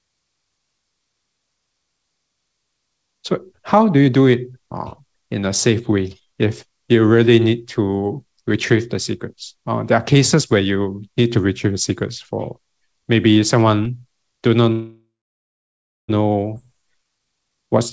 So how do you do it uh, in a safe way if you really need to retrieve the secrets? Uh, there are cases where you need to retrieve the secrets for maybe someone do not know what's